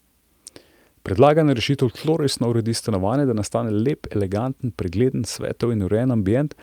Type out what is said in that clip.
Predlagana rešitev tlorisno uredi stanovanje, da nastane lep, eleganten, pregleden, svetel in urejen ambient,